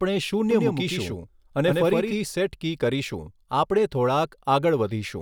આપણે શૂન્ય મૂકીશું અને ફરીથી સેટ કી કરીશું આપણે થોડાક આગળ વધીશું.